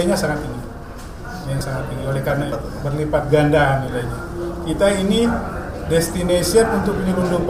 sangat tinggi. Yang sangat tinggi oleh karena berlipat ganda nilainya. Kita ini destination untuk penyelundupan